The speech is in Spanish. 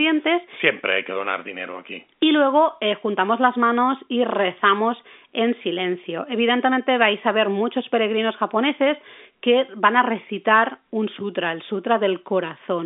Siempre hay que donar dinero aquí. Y luego eh, juntamos las manos y rezamos en silencio. Evidentemente vais a ver muchos peregrinos japoneses que van a recitar un sutra, el sutra del corazón,